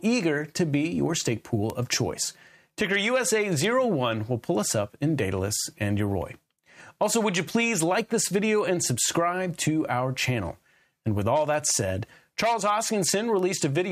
eager to be your stake pool of choice. Ticker USA01 will pull us up in Daedalus and Yoroi. Also, would you please like this video and subscribe to our channel? And with all that said, Charles Hoskinson released a video